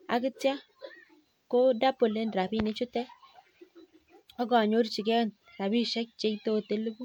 akitya kodabolen rabinik chutet akinyorchigei cheite okot elibut